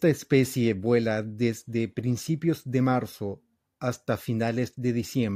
especie vuela desde principios de marzo hasta finales de diciembre.